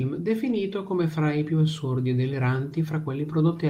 definito come fra i più assurdi e deliranti fra quelli prodotti